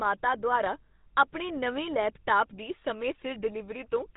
ਨਿਰਮਾਤਾ ਦੁਆਰਾ ਆਪਣੇ ਨਵੇਂ ਲੈਪਟਾਪ ਦੀ ਸਮੇਂ ਸਿਰ ਡਿਲੀਵਰੀ ਤੋਂ